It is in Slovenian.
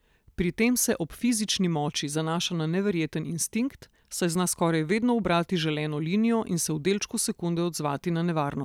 Pri tem se ob fizični moči zanaša na neverjeten instinkt, saj zna skoraj vedno ubrati želeno linijo in se v delčku sekunde odzvati na nevarnost.